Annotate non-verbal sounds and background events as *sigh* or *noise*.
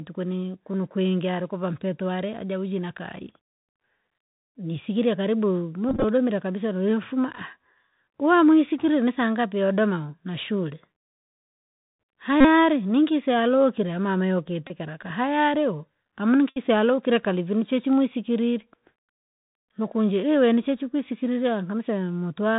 ukaituku ni- kunu kwingi alikuva mpetuale ajeujina na kayi. Nisikile karibu muda udomira kabisa lwuifuma *hesitation* uwa mwisikile ni saangapi? Yodoma nashule, hayale nyingise alukile amama yokitikira kaa hayaleu amuna nkisi alukire kari vinichechi mwisikilile, nukunji iwenisechu kwisikilira kamseya mutwanu